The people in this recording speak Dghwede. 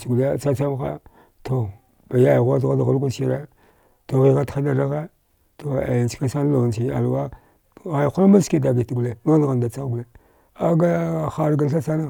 chgula chachamgha to yayghuwa dughuda gharguz sire ghighe thidaragha aya chkansan luwancha iyalwa ghaya harmas skadagit gole nghangha ndachagh gole aga harga thasana.